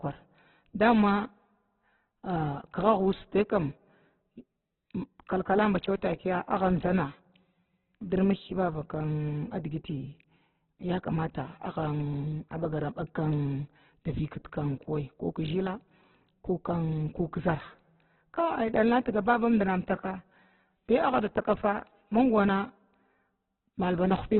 dama kighaa abusa kalkaln batakiya agga zanna dirmih yakamata agga vigit kiwayyi kukanzərha diginin a tigaba babandna əmtaka mingwana malbahkuya